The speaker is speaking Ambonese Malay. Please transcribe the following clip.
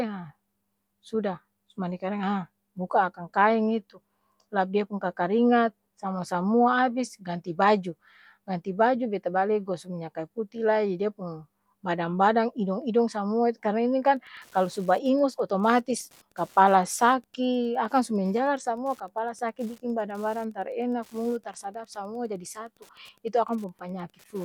ha sudah, su mandi karingat, haa buka akang kaeng itu, lap dia pung ka-karingat, samua-samua abis ganti baju, ganti baju beta bale goso minya kayu puti lai di dia pung badang-badang, idong-idong samua itu, karna itu kan! Kalo su ba'ingos otomatis kapala saki, akang su menjalar samua kapala saki biking badang-badang tar enak, mulu tar sadap samua jadi satu, itu akang pung panyaki flu